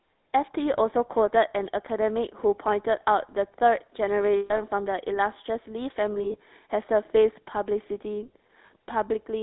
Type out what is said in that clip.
F T also quoted an academic who pointed out the third generation from the illustrious Lee family has surfaced publicity publicly